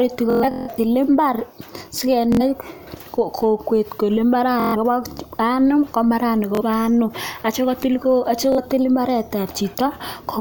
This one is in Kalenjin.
sigopit konai Chito